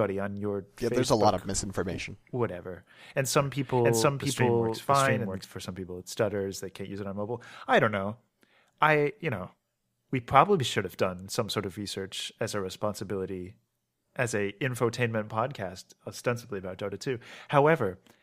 on your yeah. Facebook, there's a lot of misinformation. Whatever, and some people the stream works fine, and for some people it stutters. They can't use it on mobile. I don't know. I you know, we probably should have done some sort of research as a responsibility, as a infotainment podcast, ostensibly about Dota 2. However,